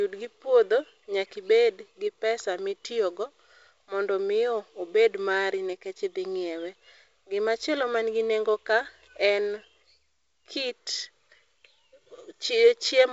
yud gi puodho nyaka ibed gi pesa mi itiyo go mondo mi obed mari nikech idhi ng'iewe. Gi ma chielo man kae en kit chiemo